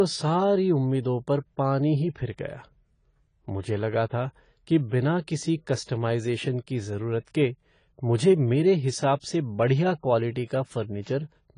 तो सारी उम्मीदों पर पानी ही फिर गया, मुझे लगा था कि बिना किसी कस्टमाइज़ेशन की ज़रूरत के मुझे मेरे हिसाब से बढ़िया क्वालिटी का फ़र्नीचर